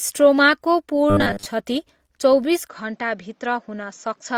स्ट्रोमाको पूर्ण क्षति चौबिस घन्टाभित्र हुन सक्छ।